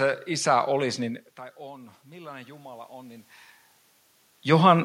se isä olisi niin, tai on, millainen Jumala on, niin Johan,